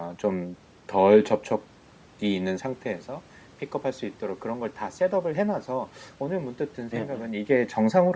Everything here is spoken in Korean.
좀 덜 접촉이 있는 상태에서 픽업할 수 있도록 그런 걸 다 셋업을 해놔서 오늘 문득 든 생각은 이게 정상으로